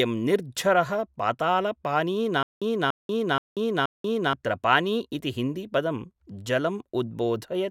अयं निर्झरः पातालपानी अत्र पानी इति हिन्दीपदं जलम् उद्बोधयति।